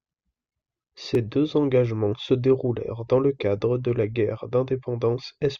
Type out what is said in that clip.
Ces deux engagements se déroulèrent dans le cadre de la guerre d'indépendance